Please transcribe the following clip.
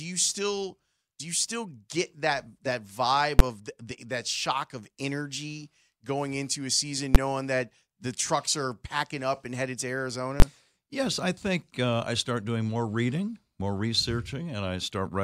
you still do you still get that that vibe of the, the, that shock of energy going into a season, knowing that the trucks are packing up and headed to Arizona? Yes, I think uh, I start doing more reading more researching and I start